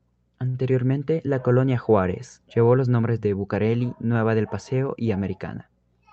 Anteriormente la Colonia Juárez llevó los nombres de Bucareli, Nueva del Paseo y Americana.